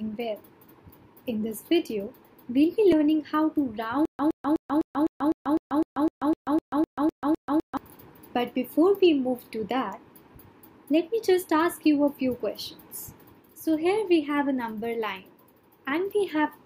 well. In this video, we'll be learning how to round But before we move to that, let me just ask you a few questions. So here we have a number line and we have